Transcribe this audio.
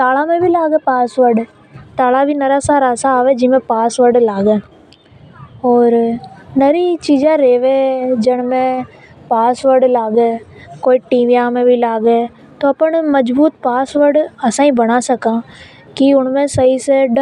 ये पासवर्ड केवे और अपन अपने फोन की भी सुरक्षा कर सका।